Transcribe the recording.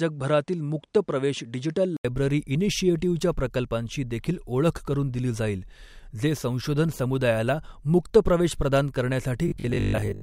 जगभरातील मुक्त प्रवेश डिजिटल लायब्ररी इनिशिएटिव्हच्या प्रकल्पांशी देखील ओळख करुन दिली जाईल जे संशोधन समुदायाला मुक्त प्रवेश प्रदान करण्यासाठी कॆलेले आहेत.